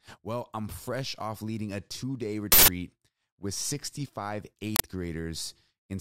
Well, I'm fresh off leading a two day retreat with 65 eighth graders in